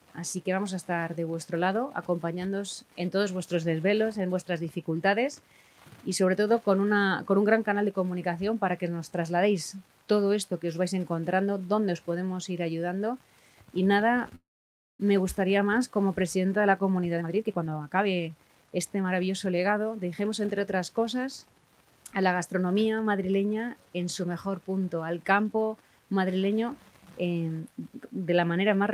Así que vamos a estar de vuestro lado, acompañándoos en todos vuestros desvelos, en vuestras dificultades y sobre todo con, una, con un gran canal de comunicación para que nos trasladéis todo esto que os vais encontrando, dónde os podemos ir ayudando. Y nada, me gustaría más como presidenta de la Comunidad de Madrid que cuando acabe este maravilloso legado dejemos, entre otras cosas, a la gastronomía madrileña en su mejor punto, al campo madrileño em, de la manera más